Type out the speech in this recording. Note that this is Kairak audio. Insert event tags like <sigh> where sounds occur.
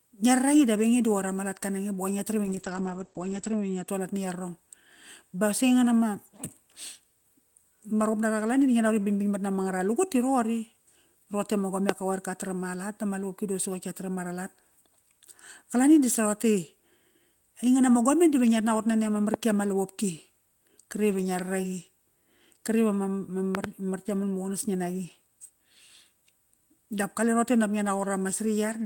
Ngia raraqi dav ainge di qoir ama latka nange ba qoi ngia taram iva ngi tak ama vat pa qoi ngia taram iva ngia tualat na yararong. Ba si aingan ama, ma ruqup nara qalani di ngia naqot i bingbing mat nama ngara lugut ti raqori. Roqote ama gomeka qoir kataram a lat dama lavopk daqosi qoi tki taram ara lat. Qalani disa roqote i, aingan ama gome dive ngia naqot nani ama marki ama lavopki, kretk ive ngia raraqi. Karetk ive ma <unintelligible> mar tka manmaqunas ngi naqi. Dap kale roqote nop ngia naqot ama sariyar da